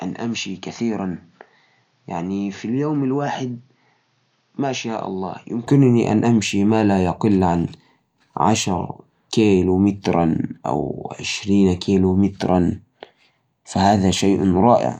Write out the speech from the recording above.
بشكل عام، شخص عادي يمكن يمشي بين خمستاش إلى خمسه وعشرين كيلو مترفي اليوم. إذا كنت في حالة جيدة ومشيت بشكل مستمر، ممكن تصل لمسافة أكبر. لكن مهم كمان الاستماع للجسد وأخذ فترات الراحة.